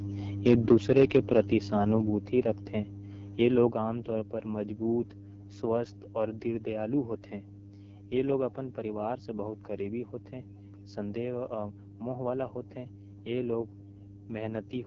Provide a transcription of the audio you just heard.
ये लोग दूसरों को अपनी तरफ़ आकर्षित कर लेते हैं। इन लोगों को प्यार देखभाल और सुरक्षा पसंद होती है। ये लोग अच्छे साथी बनते हैं।